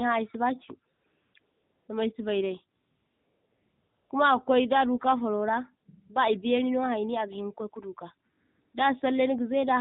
ha ay sibachi zama ay si bay dai. Kuma a kwai daduka farora ba ay bairino hayŋiya agahin ka kwai kadu ka, da sallai ni gazai da